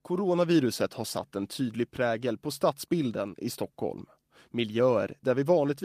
Coronaviruset har satt en tydlig prägel på stadsbilden i Stockholm. Miljöer där vi vanligtvis